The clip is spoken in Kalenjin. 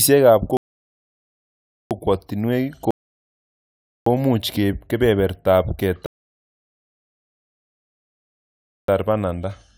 ap kokwatinwek komuch keip kepepertap ketar pananda